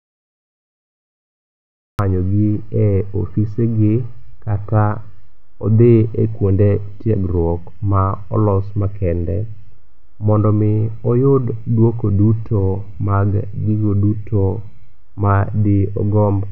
manyogi e ofisegi kata odhi e kuonde tiegruok ma olos makende. Mondo mi oyud duoko duto mag gigo duto ma digomb